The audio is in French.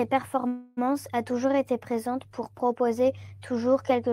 performances a toujours été présente, pour proposer toujours quelque